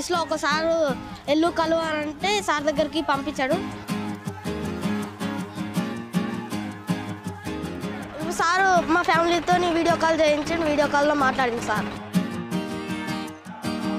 మిస్లో ఒకసారి ఎల్లు కలు అని అంటే సార్ దగ్గరికి పంపించాడు సారు మా ఫ్యామిలీతో వీడియో కాల్ చేయించండి వీడియో కాల్లో మాట్లాడింది సార్